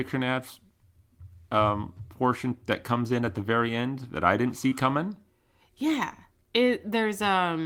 fiction ad um, portion that comes in at the very end that I didn't see coming. Yeah, it there's um